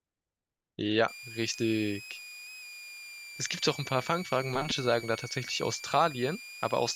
Ja, richtig. Es gibt auch ein paar Fangfragen. Manche sagen da tatsächlich Australien, aber